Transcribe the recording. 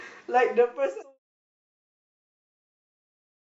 like the person so different you know like uh I will always